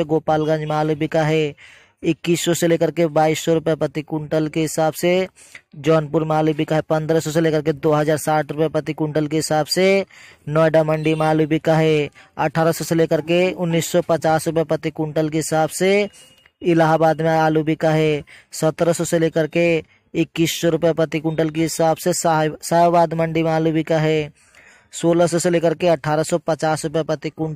गोपालगंज माल बिका है इक्कीस सौ से लेकर के बाईस सौ रुपये प्रति कुंटल के हिसाब से जौनपुर माल बिका है पंद्रह सौ से लेकर के दो हज़ार साठ रुपये प्रति कुंटल के हिसाब से नोएडा मंडी माल बिका है अठारह सौ से लेकर के उन्नीस सौ पचास रुपये प्रति कुंटल के हिसाब से इलाहाबाद में आलू बिका है सत्रह सौ से लेकर के इक्कीस सौ रुपये प्रति कुंटल के हिसाब से साहिबाबाद मंडी में आलू बिका है सोलह सौ से लेकर के अठारह सौ पचास रुपये प्रति कुंटल